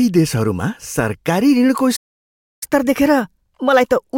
देशहरूमा सरकारी ऋणको स्तर देखेर मलाई त